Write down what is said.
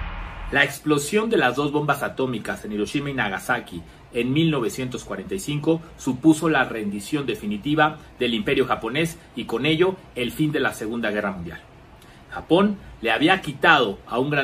La explosión de las dos bombas atómicas en Hiroshima y Nagasaki en 1945 supuso la rendición definitiva del imperio japonés y con ello el fin de la Segunda Guerra Mundial. Japón le había quitado a un gran